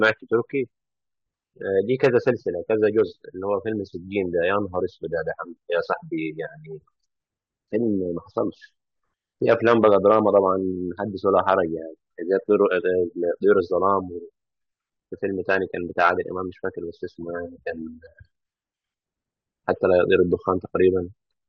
تركي آه، دي كذا سلسله كذا جزء اللي هو فيلم سجين ده يا نهار اسود يا ده حمد يا صاحبي يعني فيلم ما حصلش في افلام بقى دراما طبعا حدث ولا حرج يعني زي طيور آه، طيور الظلام وفي فيلم تاني كان بتاع عادل امام مش فاكر بس اسمه يعني كان حتى لا يطير الدخان تقريبا